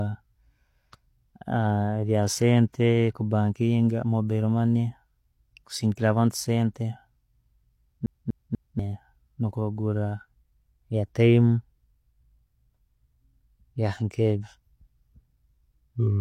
ebya sente, kubankinga, mobile money kusindikira abantu sente no kubagura airtime nkebyo.